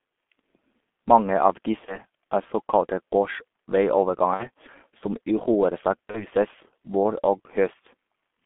Mange av disse er såkalte gårdsveioverganger, som i hovedsak krysses vår og høst.